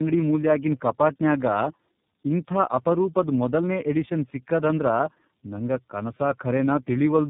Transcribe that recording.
ಅಂಗ್ಡಿ ಮೂಲ್ಯಾಗಿನ್ ಕಪಾಟನ್ಯಾಗ ಇಂಥಾ ಅಪರೂಪದ್ ಮೊದಲ್ನೇ ಎಡಿಷನ್ ಸಿಕ್ಕದಂದ್ರ ನಂಗ ಕನಸಾ ಖರೇನಾ ತಿಳೀವಲ್ದು.